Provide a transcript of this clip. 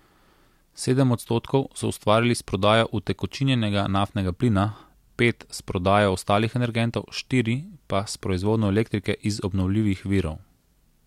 Sedem odstotkov so ustvarili s prodajo utekočinjenega naftnega plina, pet s prodajo ostalih energentov, štiri pa s proizvodnjo elektrike iz obnovljivih virov.